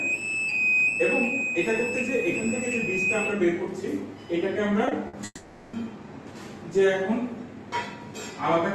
এবং এটা করতে যে এখান থেকে যে বীজটা আমরা বের করছি এটাকে আমরা যে এখন আলাদা